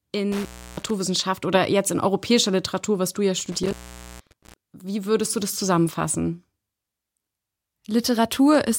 in Literaturwissenschaft oder jetzt in europäischer Literatur, was du ja wie würdest du das zusammenfassen? Literatur ist